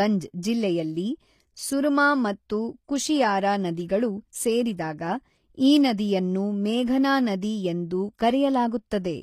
ಗಂಜ್ ಜಿಲ್ಲೆಯಲ್ಲಿ ಸುರಮಾ ಮತ್ತು ಕುಶಿಯಾರಾ ನದಿಗಳು ಸೇರಿದಾಗ, ಈ ನದಿಯನ್ನು ಮೇಘನಾ ನದಿ ಎಂದು ಕರೆಯಲಾಗುತ್ತದೆ.